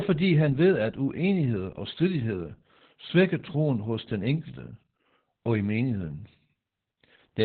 fordi han ved, at uenighed og stridigheder svækker troen hos den enkelte og i menigheden. Det